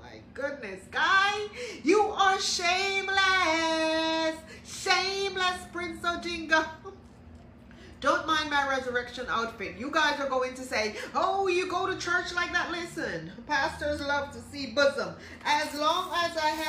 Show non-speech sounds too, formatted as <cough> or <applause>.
goodness, guy. You are shameless. Shameless, Prince Odinga. <laughs> Don't mind my resurrection outfit. You guys are going to say, oh, you go to church like that. Listen, pastors love to see bosom. As long as I have